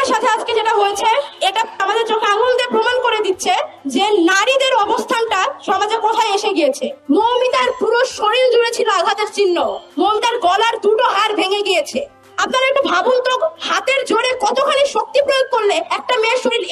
পুরো শরীর জুড়ে ছিল আঘাতের চিহ্ন মৌমিতার গলার দুটো হাড় ভেঙে গিয়েছে আপনারা একটু ভাবুন তো হাতের জোরে কতখানি শক্তি প্রয়োগ করলে একটা মেয়ের শরীর